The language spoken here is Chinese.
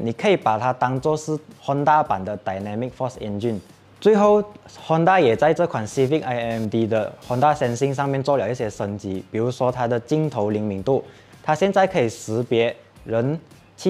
你可以把它当做是 Honda 版的 Dynamic Force Engine。最后，h o n d a 也在这款 Civic i m d 的 Honda Honda 先进上面做了一些升级，比如说它的镜头灵敏度，它现在可以识别人、汽